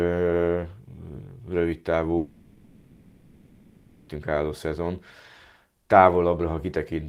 rövidtávú álló szezon, távolabbra, ha kitekintünk,